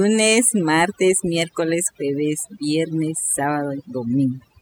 lunes, martes, miércoles, jueves, viernes, sábado, domingo.